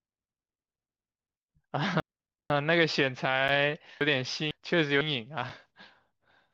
那个选材确实有点新颖啊。